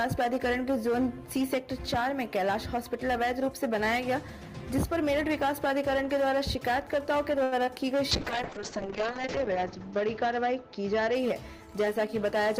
प्राधिकरण के जोन सी सेक्टर चार में कैलाश हॉस्पिटल अवैध रूप से बनाया गया जिस पर मेरठ विकास प्राधिकरण के द्वारा शिकायतकर्ताओं के द्वारा की गई शिकायत पर संज्ञान लेते हुए आज बड़ी कार्रवाई की जा रही है जैसा कि बताया